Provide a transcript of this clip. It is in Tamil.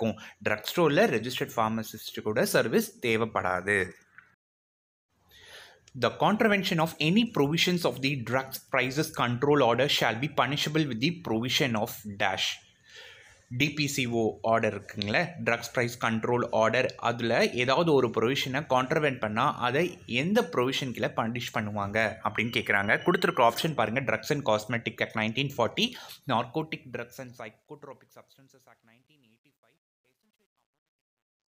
ட்ரக் ஸ்டோரில் ரெஜிஸ்டர்ட் ஃபார்மசிஸ்ட்டு கூட சர்வீஸ் தேவைப்படாது The contravention of any provisions of the Drugs Prices Control Order shall be punishable with the provision of dash DPCO order இருக்குங்களே ட்ரக்ஸ் ப்ரைஸ் கண்ட்ரோல் ஆர்டர் அதில் ஏதாவது ஒரு ப்ரொவிஷனை கான்ட்ரவென்ட் பண்ணால் அதை எந்த ப்ரொவிஷன் கீழே பனிஷ் பண்ணுவாங்க அப்படின்னு கேட்குறாங்க கொடுத்துருக்க ஆப்ஷன் பாருங்கள் drugs and cosmetic act nineteen forty narcotic drugs and psychotropic substances act nineteen eighty five essential commodities act